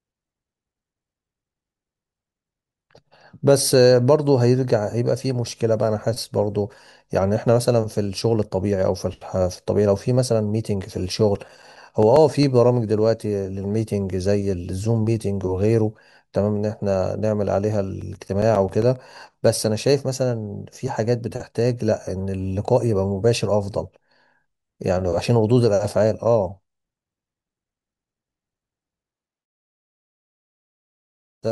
بس برضه هيرجع هيبقى فيه مشكلة بقى أنا حاسس برضه يعني إحنا مثلا في الشغل الطبيعي أو في الح- في الطبيعي لو في مثلا ميتنج في الشغل هو أه في برامج دلوقتي للميتنج زي الزوم ميتنج وغيره تمام إن إحنا نعمل عليها الاجتماع وكده بس أنا شايف مثلا في حاجات بتحتاج لأ إن اللقاء يبقى مباشر أفضل يعني عشان ردود الأفعال أه